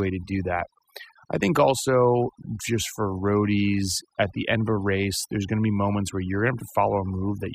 way to do that. I think also just for roadies at the end of a race, there's going to be moments where you're going to have to follow a move that